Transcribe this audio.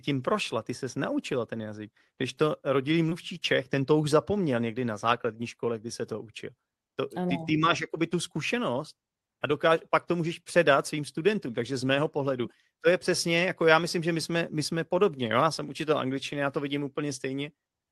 tím prošla, ty se naučila ten jazyk. Když to rodilý mluvčí Čech, ten to už zapomněl někdy na základní škole, kdy se to učil. To, ty, ty máš jakoby tu zkušenost a dokáž, pak to můžeš předat svým studentům. Takže z mého pohledu, to je přesně, jako já myslím, že my jsme, my jsme podobně. Jo? Já jsem učitel angličtiny, já to vidím úplně stejně.